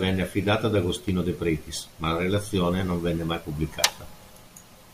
venne affidata ad Agostino Depretis, ma la relazione non venne mai pubblicata.